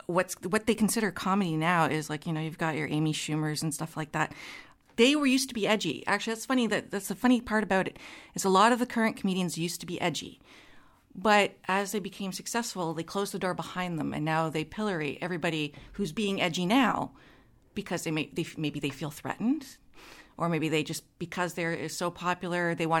what's what they consider comedy now is like you know you've got your Amy Schumer's and stuff like that. They were used to be edgy. Actually, that's funny. That that's the funny part about it is a lot of the current comedians used to be edgy, but as they became successful, they closed the door behind them, and now they pillory everybody who's being edgy now because they, may, they maybe they feel threatened, or maybe they just because they're so popular they want